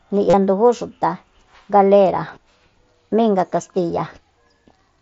ni'ya ndujú xuta galera mí nga kastiya